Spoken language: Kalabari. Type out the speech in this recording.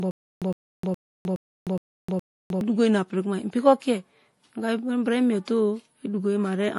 inbo dugo ina prim kuma i piki okiye inga inbre imiete-o idugoyeme